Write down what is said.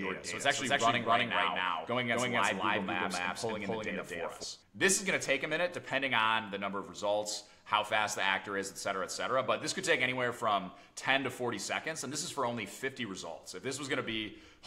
your data. So it's actually running right now, going against live Google Maps and pulling in the data for us. This is gonna take a minute depending on the number of results, how fast the actor is, et cetera, et cetera. But this could take anywhere from 10 to 40 seconds. And this is for only 50 results. If this was gonna be